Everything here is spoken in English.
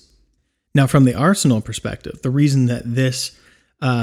Now, from the Arsenal perspective, the reason that this um,